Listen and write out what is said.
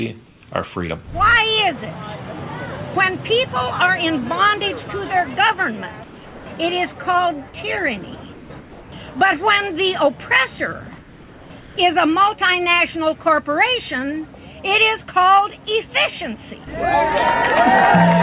our freedom. Why is it when people are in bondage to their government, it is called tyranny? But when the oppressor is a multinational corporation, it is called efficiency.